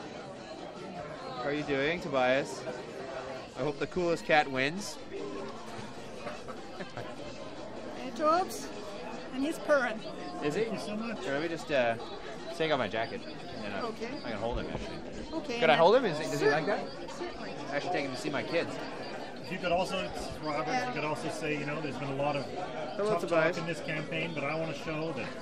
how are you doing, Tobias? I hope the coolest cat wins. hey, Jobs. And he's purring. Is he? Thank you so much. Here, let me just uh, take off my jacket. And I, uh, okay. I can hold him, actually. Okay. Can I hold him? Is, does he like that? Certainly. I should take him to see my kids you could also, Robert, you could also say, you know, there's been a lot of tough talk in this campaign, but I want to show that